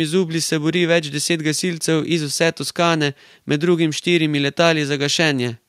zublji se bori več deset gasilcev iz vse Toskane, med drugim s štirimi letali za gašenje.